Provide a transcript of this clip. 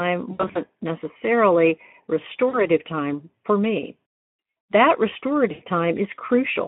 time wasn't necessarily restorative time for me. That restorative time is crucial,